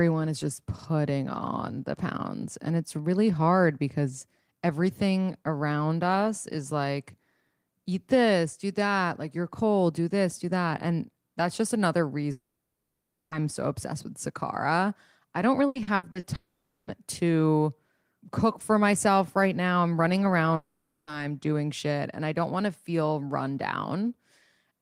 everyone is just putting on the pounds. And it's really hard because everything around us is like, eat this, do that, like you're cold, do this, do that. And that's just another reason I'm so obsessed with Sakara. I don't really have the to cook for myself right now. I'm running around time doing shit, and I don't want to feel run down.